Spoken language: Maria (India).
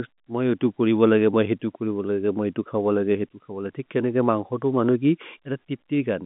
मोइ इतु कोरि बलगे, मोइ हितु कोरि बलगे, मोइ इतु खब लग, हितु खब लग। तिक् केनेके मन्घो तु मनु कि एत तितिर् कने।